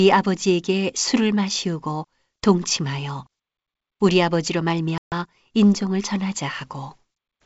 아버지에게 술을 마시우고 동침하여 우리 아버지로 말미암아 인종을 전하자 하고